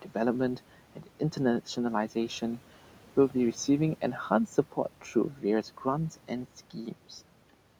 development and internationalisation will be receiving enhanced support through various grants and schemes